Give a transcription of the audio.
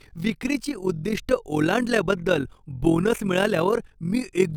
विक्रीची उद्दिष्टं ओलांडल्याबद्दल बोनस मिळाल्यावर मी एकदम